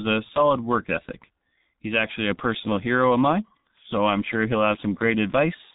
a solid work ethic. He's actually a personal hero of mine, so I'm sure he'll have some great advice,